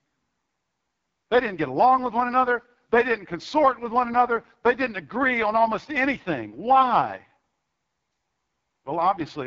They didn't get along with one another. They didn't consort with one another. They didn't agree on almost anything. Why? Well, obviously,